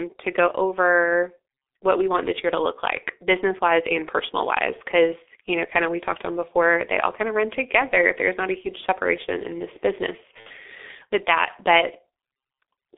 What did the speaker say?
to go over what we want this year to look like business wise and personal wise because you know kind of we talked on before they all kind of run together there's not a huge separation in this business with that but